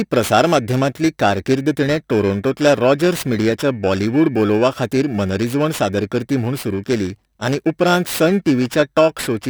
प्रसारमाध्यमांतली कारकीर्द तिणे टोरोण्टोंतल्या रॉजर्स मिडियाच्या बॉलिवूड बोलोव्हाखातीर मनरिजवण सादरकर्ती म्हूण सुरू केली, आनी उपरांत सन टीव्हीच्या टॉक शोची